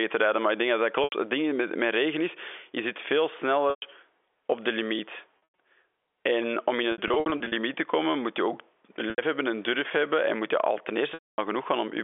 te rijden. Maar ik denk dat dat klopt. Het ding met, mijn regen is, je zit veel sneller op de limiet. En om in het drogen op de limiet te komen, moet je ook lef hebben en durf hebben. En moet je al ten eerste genoeg gaan om